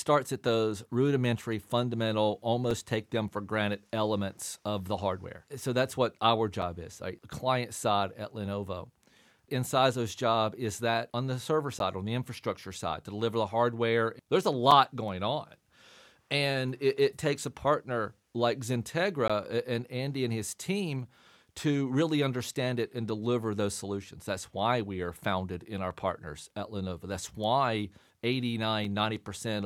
starts at those rudimentary fundamental almost take them for granted elements of the hardware so that's what our job is like client side at lenovo Inciso's job is that on the server side, on the infrastructure side, to deliver the hardware, there's a lot going on. And it, it takes a partner like XenTegra and Andy and his team to really understand it and deliver those solutions. That's why we are founded in our partners at Lenovo. That's why 89, 90%